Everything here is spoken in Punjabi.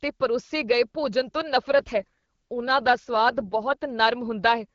'ਤੇ ਪਰੋਸੇ ਗਏ ਭੋਜਨ ਤੋਂ ਨਫ਼ਰਤ ਹੈ। ਉਹਨਾਂ ਦਾ ਸੁਆਦ ਬਹੁਤ ਨਰਮ ਹੁੰਦਾ ਹੈ